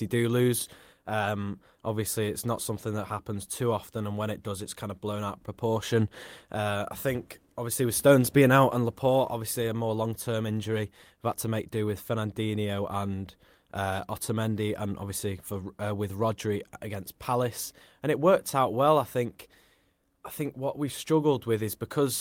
do lose. Um, obviously, it's not something that happens too often, and when it does, it's kind of blown out of proportion. Uh, I think obviously with Stones being out and Laporte, obviously a more long-term injury, we've had to make do with Fernandinho and uh, Otamendi, and obviously for uh, with Rodri against Palace, and it worked out well. I think. I think what we've struggled with is because,